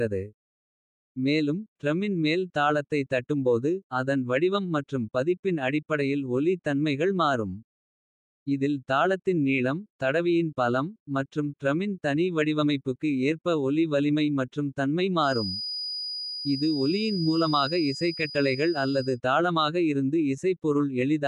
மேலும் டிரமின் மேல் தாளத்தைத் தட்டும்போது. அதன் வடிவம் மற்றும் பதிப்பின் அடிப்படையில் ஒலி தன்மைகள் மாறும். இதில் தாளத்தின் நீளம் தடவியின் பலம் மற்றும் டிரமின். தனி வடிவமைப்புக்கு ஏற்ப ஒலி வலிமை மற்றும் தன்மை மாறும். இது ஒலியின் மூலமாக இசைக்கட்டளைகள் அல்லது தாளமாக. இருந்து இசைப் பொருள்